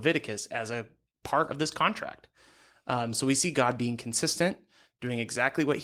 Leviticus as a part of this contract. Um, so, we see God being consistent, doing exactly what